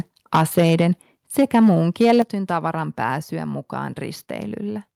aseiden sekä muun kielletyn tavaran pääsyä mukaan risteilyllä.